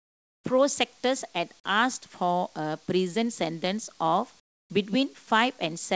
prosecutors had asked for a prison sentence of between five and